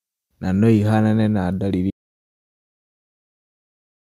Na no ihanane na dariri